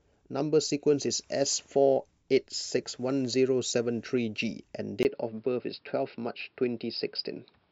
Number Sequence is S four eight six one zero seven three G and date of birth is twelve March twenty sixteen